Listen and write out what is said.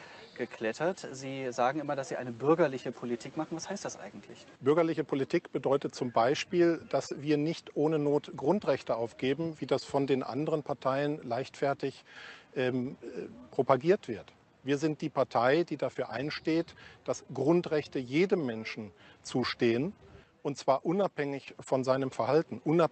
geklettert. Sie sagen immer, dass Sie eine bürgerliche Politik machen. Was heißt das eigentlich? Bürgerliche Politik bedeutet zum Beispiel, dass wir nicht ohne Not Grundrechte aufgeben, wie das von von den anderen Parteien leichtfertig ähm, äh, propagiert wird. Wir sind die Partei, die dafür einsteht, dass Grundrechte jedem Menschen zustehen, und zwar unabhängig von seinem Verhalten,